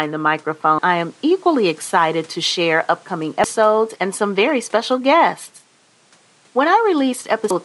the microphone, I am equally excited to share upcoming episodes and some very special guests. When I released episode